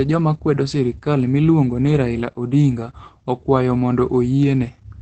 joma kwedo sirkal miluongo ni Raila Odinga, okwayo mondo oyiene.